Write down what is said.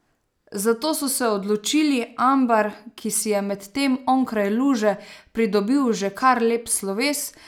Zato so se odločili Ambar, ki si je medtem onkraj luže pridobil že kar lep sloves,